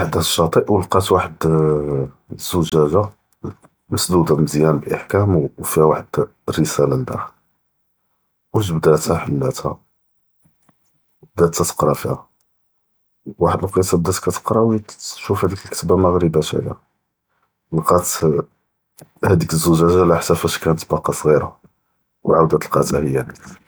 אלשאטע ו לקטאת וחד ל.., אלזוז’א׳ה, מסדודה מזיאן באחכאם ו פיהא וחד אלרסאלא לדאכל, ו ג’בדהאח חלאתהא, בדאת תתקרא פיהא, ו וחד אלקצה בדאת כתקרא ו היא תשות’ף האדיק אלכתבה מע’ריבאש עליהא, בקאת האדיק אלזוז’א׳ה עלא חסאב פאש כאנת באפא סע’ירה ו..